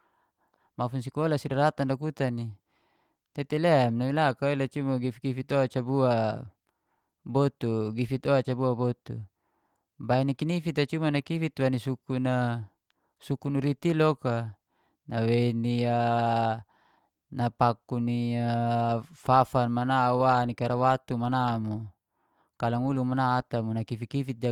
Mafun sakola daratan dakutan i "tete lem nawei la kau i le cuma gifit-gifit oca bua botu, gifit oca bua botu?" Bai ni kinifit cuma nakifit wa ni sukun uriti loka, nawei ni napaku ni fafan mana ni karawatu mana mo, kalangulu mana ata mo nakifit-kifit